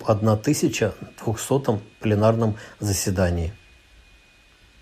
одна тысяча двухсотом пленарном заседании,.